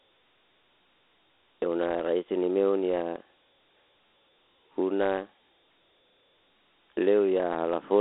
unai raisini meun, ya huna leol ya halafole,